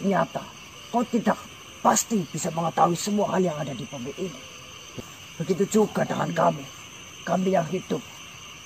nyata. Kau tidak pasti bisa mengetahui semua hal yang ada di bumi ini. Begitu juga dengan kami. Kami yang hidup